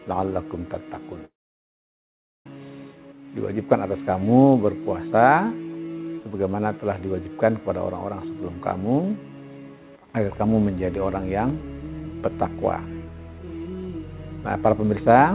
la'allakum tattaqun. diwajibkan atas kamu berpuasa sebagaimana telah diwajibkan kepada orang-orang sebelum kamu agar kamu menjadi orang yang bertakwa. Nah, para pemirsa